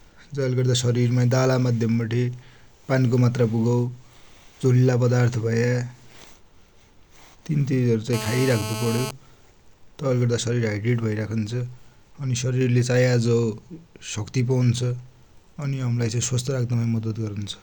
जैले गद्दा शरिरमा दालका माध्यमबठे पानीको मात्रा पुगौ, झोलिला पदार्थ भया, तिन चिजहरु चाही खाइराख्दु पड्यो, तैले गद्दा शरिर हाइड्रेट भैराखुन्छ, अनि शरिरले चाहियाजसो शक्ति पौन्छ, अनि हमलाई चाहि स्वस्थ राखुन्छ